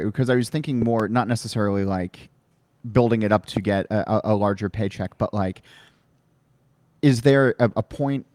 because I was thinking more, not necessarily like building it up to get a, a larger paycheck, but like, is there a, a point